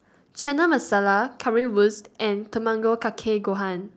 Chana Masala Currywurst and Tamago Kake Gohan